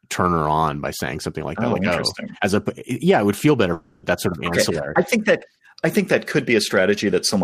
Turner on by saying something like that. Oh, like, oh, as a yeah, it would feel better that's sort of okay. I think that I think that could be a strategy that someone